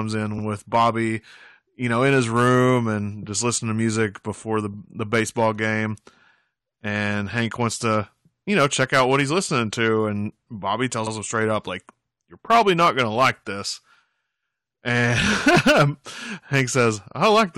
in with Bobby, you know, in his room and just listening to music before the the baseball game. And Hank wants to you know, check out what he's listening to. And Bobby tells him straight up, like, you're probably not going to like this. And Hank says, I like